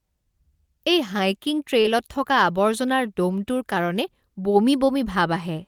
এই হাইকিং ট্ৰেইলত থকা আৱৰ্জনাৰ দমটোৰ কাৰণে বমি বমি ভাব আহে।